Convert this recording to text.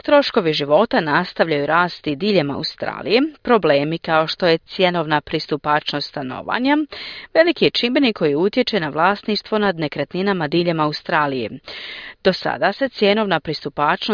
troškovi života nastavljaju rasti diljem Australije, problemi kao što je cjenovna pristupačnost stanovanja, veliki je čimbenik koji utječe na vlasništvo nad nekretninama diljem Australije. Do sada se cjenovna pristupačnost